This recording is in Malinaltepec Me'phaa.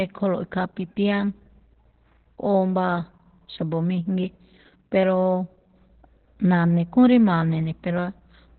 nekholo̱ꞌ khaa pipían goꞌwóo mbáa xa̱bo̱ mijngi, pero na̱ne̱ ikhúún rí ma̱ne̱ ne̱, pero